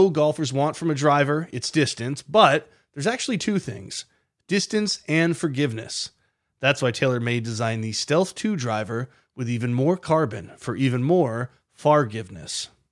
golfers want from a driver, it's distance, but there's actually two things distance and forgiveness. That's why TaylorMade designed the Stealth 2 driver with even more carbon for even more forgiveness.